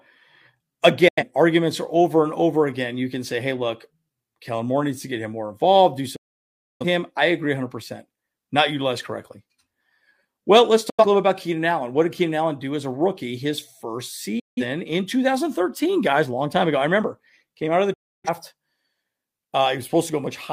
again, arguments are over and over again. You can say, hey, look, Kellen Moore needs to get him more involved, do something him. I agree 100%. Not utilized correctly. Well, let's talk a little bit about Keenan Allen. What did Keenan Allen do as a rookie his first season in 2013, guys? Long time ago. I remember came out of the draft, uh, he was supposed to go much